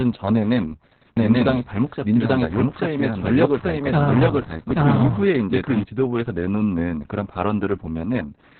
전에는 민주당이 발목 잡기를 한다. 요 프레임에 전력을 다했거든요. 아. 근데 그 이후에 이제 당 지도부에서 내놓는 그런 발언들을 보면은